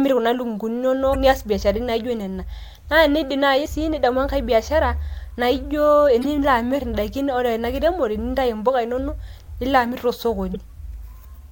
,nimirr kuna lukunguni inonok niasi biasharani naijo nena ,naa ninidip nai sii nidamu enkae biashara enilo amir indaikin ore ena kiremore nintayu mpuka inonok nilo amir tosokoni.